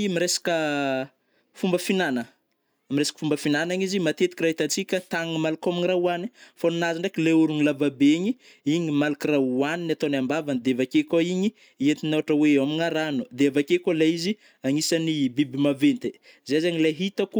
amy miresaka fomba fihinana, am miresaka fomba finagnana izy matetiky ra itantsika tagnany malaka hômagna ra hoanigny, fô ninazy ndraiky le ôrogny lava be igny, igny malka ra hoanigny ataony ambavany de avake kô igny, entigna ôhatra oe hômagna rano de avake kô lai izy agnisany biby maventy ai, zay zegny le hitako